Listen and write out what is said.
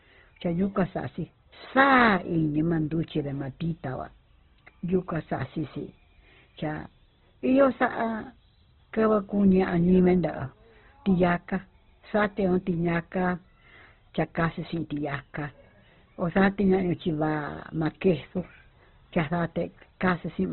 yukaxhaxi xa'a iñi manduchí de matitá va'a yukaxixi cha'a ihó xa'a kava'a kuña'a ndivee nda'a ti'yaka xanteo tinaká chakaxhi tiniaká, oxatiña tiva'a ma'a queso ñanaté taxhexi